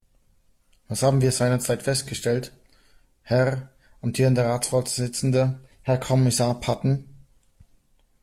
Was haben wir seinerzeit festgestellt, Herr amtierender Ratsvorsitzender, Herr Kommissar Patten?